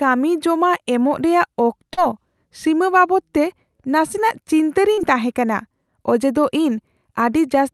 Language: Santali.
ᱠᱟᱹᱢᱤ ᱡᱚᱢᱟ ᱮᱢᱚᱜ ᱨᱮᱭᱟᱜ ᱚᱠᱛᱚ ᱥᱤᱢᱟᱹ ᱵᱟᱵᱚᱫᱛᱮ ᱱᱟᱥᱮᱱᱟᱜ ᱪᱤᱱᱛᱟᱹᱜᱮᱧ ᱨᱤᱧ ᱛᱟᱦᱮᱸ ᱠᱟᱱᱟ ᱚᱡᱮᱫᱚ ᱤᱧ ᱟᱹᱰᱤ ᱡᱟᱹᱥᱛᱤ